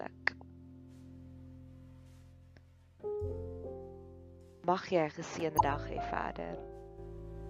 Mag jy 'n geseënde dag hê verder.